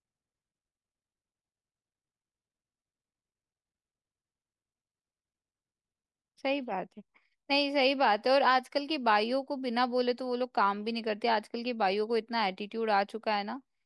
सही बात है नहीं सही बात है और आजकल की बाइयों को बिना बोले तो वो लोग काम भी नहीं करते आजकल की बाइयों को इतना एटीट्यूड आ चुका है ना